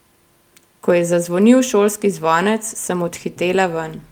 Ko je zazvonil šolski zvonec, sem odhitela ven.